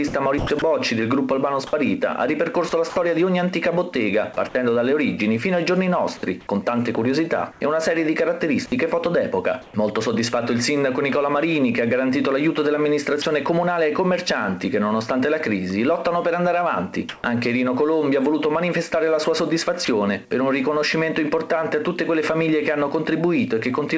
Maurizio Bocci del gruppo Albano Sparita ha ripercorso la storia di ogni antica bottega, partendo dalle origini fino ai giorni nostri, con tante curiosità e una serie di caratteristiche foto d'epoca. Molto soddisfatto il sindaco Nicola Marini che ha garantito l'aiuto dell'amministrazione comunale ai commercianti che nonostante la crisi lottano per andare avanti. Anche Rino Colombi ha voluto manifestare la sua soddisfazione per un riconoscimento importante a tutte quelle famiglie che hanno contribuito e che continuano